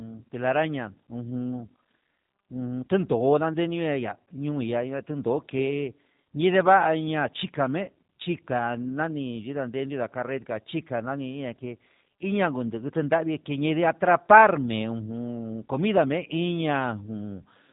jun telaraña ujun, un tendó aningue eya'a ñuu ñaya'a tendoké nindeva'aña nda chika me'e, chika nani yukandelia ndakanré kachika nayenia ke'e iñan ngutendavii kinind'a atraparme ujun comida me'e iña jun